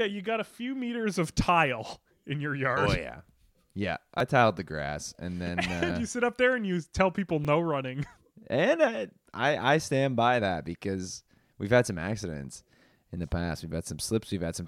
you got a few meters of tile in your yard. Oh yeah, yeah. I tiled the grass and then and uh, you sit up there and you tell people no running. And I, I, I stand by that because we've had some accidents in the past. We've had some slips. We've had some